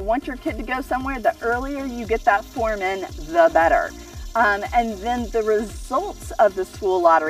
want your kid to go somewhere, the earlier you get that form in, the better. Um, and then the results of the school lottery